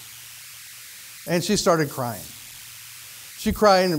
And she started crying. She cried